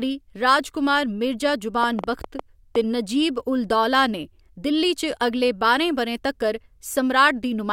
राजकुमार मिर्जा जुवान बख़्त ते नजीब उल दौला ने दिल्ली च अगले बाह्‌रें ब'रें तक्कर सम्राट दी